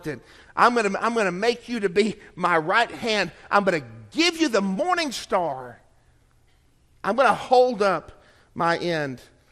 it. I'm going to, I'm going to make you to be my right hand. I'm going to give you the morning star. I'm going to hold up my end